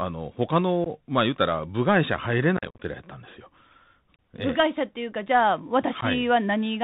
あの他のまあ言ったら部外者入れないお寺やったんですよ。部外者っていうかじゃあ私は何